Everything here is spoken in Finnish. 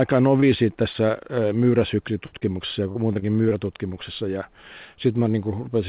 aika noviisi tässä myyräsyklitutkimuksessa ja muutenkin myyrätutkimuksessa ja sitten mä niin rupesin